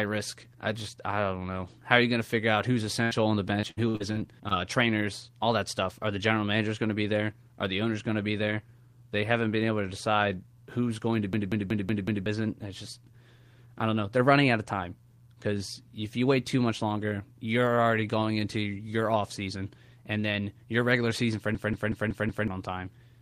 risk. I just I don't know how are you going to figure out who's essential on the bench and who isn't. Uh, trainers, all that stuff. Are the general managers going to be there? Are the owners going to be there? They haven't been able to decide who's going to be isn't. It's just I don't know. They're running out of time because if you wait too much longer, you're already going into your off season, and then your regular season for on time